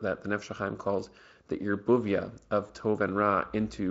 that the Nefesh calls calls the Irbuvia of Tov and Ra into,